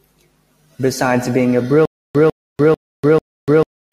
Besides being a brilliant